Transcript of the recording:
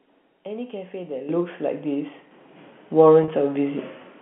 any Cafe that looks like this warrants A visit